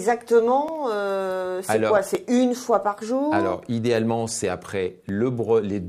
exactement, euh, c'est quoi C'est une fois par jour Alors, idéalement, c'est après le les